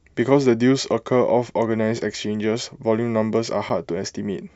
because the deals occur off organised exchanges volume numbers are hard to estimate